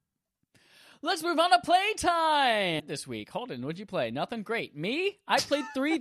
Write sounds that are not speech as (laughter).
Let's move on to playtime. this week. Holden, what'd you play? Nothing great. Me? I played three (laughs)